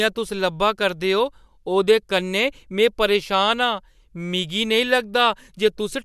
तुस लब्भा करदे ओ, ओह्दे कन्नै में परेशान आं। मिगी नेईं लगदा जे तुस